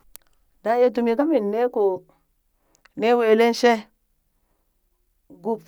tayee tumi kamin nee koo nee weleen she, guub